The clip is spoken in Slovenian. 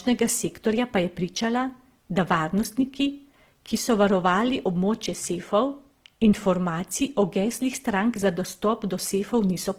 sektorja pa je pričala, da varnostniki, ki so varovali območje sefov, informacij o geslih strank za dostop do sefov niso